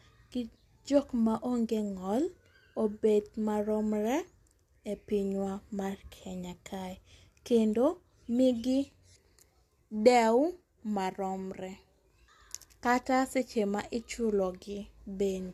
gi jok ma onge ng'ol obed maromre e piny wa mar Kenya kae. Kendo nigi dew maromre. Kata seche ma ichulo gi bende.